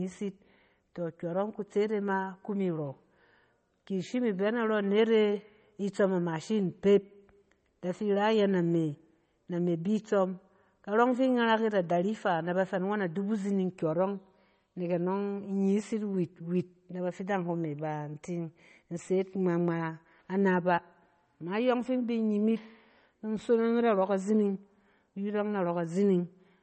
yit. Tɔ!, kyɔrɔng kutse e ma ku mi rɔ. Ki i shim i bɛ narɔ anet e itsɔm amashing pet, da fi i ra ye name, name bi itsɔm. Karɔ fi in ngarak yit adari faa, na ba fɛ ni ngɔn adubu zining kyɔrɔng, nɛk anɔng, in nyis yit wet wet na bafidan hom e ba in tsin se yit ngma ngma ana bá. Ama yɔng fi in bi nyim yit, in sonong yit narɔ kazining, yit ɔng narɔ kazining,